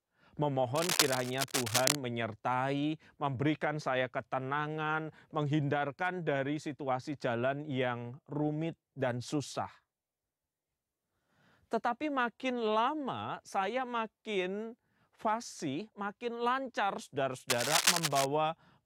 memohon kiranya Tuhan menyertai, memberikan saya ketenangan, menghindarkan dari situasi jalan yang rumit dan susah. Tetapi makin lama saya makin fasih, makin lancar saudara-saudara membawa